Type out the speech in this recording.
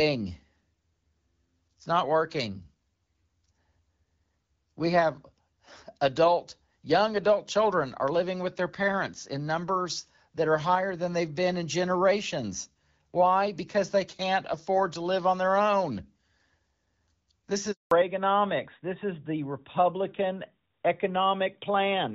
It's not working. We have adult, young adult children are living with their parents in numbers that are higher than they've been in generations. Why? Because they can't afford to live on their own. This Reaganomics. This is the Republican economic plan.